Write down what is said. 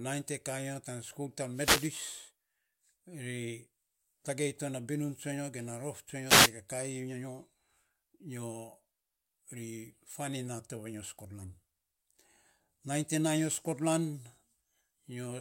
nainy te kaa nyo tan skul tan metodis ri tagei to na binun tsonyo ge na rof tsonyo skotlan nainy te naa nyo skotlan, nyo